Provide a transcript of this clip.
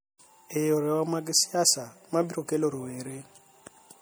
e yore magwa mag siasa, ma biro kelo rowere